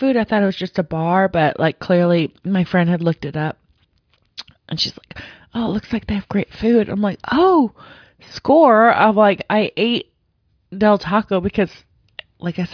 food. I thought it was just a bar, but like clearly my friend had looked it up, and she's like, oh, it looks like they have great food. I'm like, oh, score. I'm like, I ate Del Taco because, like I